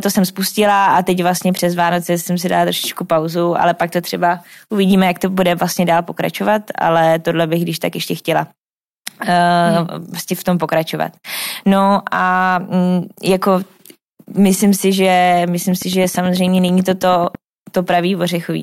to jsem spustila a teď vlastně přes Vánoce jsem si dala trošičku pauzu, ale pak to třeba uvidíme, jak to bude vlastně dál pokračovat, ale tohle bych když tak ještě chtěla uh, hmm. vlastně v tom pokračovat. No a mm, jako myslím si, že, myslím si, že samozřejmě není to to, to pravý ořechový,